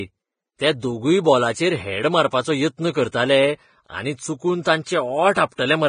ते दोगूय बॉलाचेर हेड मारपाचो यत्न करताले आनी चुकून तांचे ओंठ आपटले